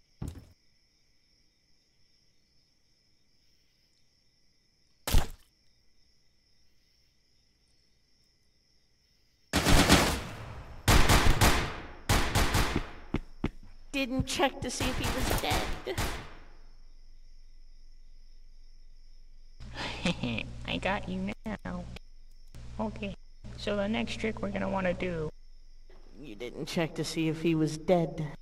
didn't check to see if he was dead. I got you now. Okay, so the next trick we're gonna wanna do... You didn't check to see if he was dead.